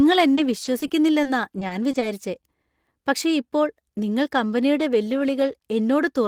നിങ്ങൾ എന്നെ വിശ്വസിക്കുന്നില്ലെന്നാ ഞാൻ വിചാരിച്ചെ, പക്ഷേ ഇപ്പോൾ നിങ്ങൾ കമ്പനിയുടെ വെല്ലുവിളികള്‍ എന്നോട്